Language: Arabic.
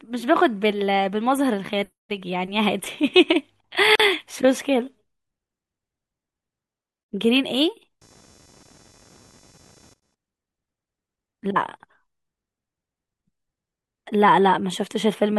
مش باخد بال... بالمظهر الخارجي يعني عادي مش مشكلة جرين ايه لا لا لا ما شفتش الفيلم